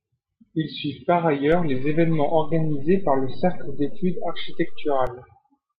Ils suivent par ailleurs les événements organisés par le Cercle d’études architecturales.